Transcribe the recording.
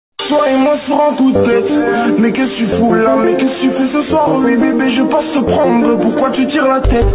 toi et moi sur un coup de tête Mais qu'est-ce que tu fous là, mais qu'est-ce que tu fais ce soir Oui bébé je passe te prendre, pourquoi tu tires la tête